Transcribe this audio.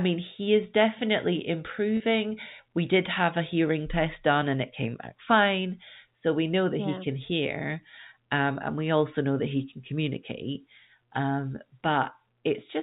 mean he is definitely improving we did have a hearing test done and it came back fine so we know that yeah. he can hear um, and we also know that he can communicate um, but it's just